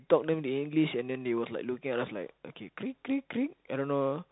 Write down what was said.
talk them in English and then they was looking at us like okay I don't know